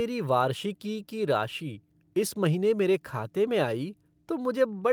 मेरी वार्षिकी की राशि इस महीने मेरे खाते में आई तो मुझे बड़ी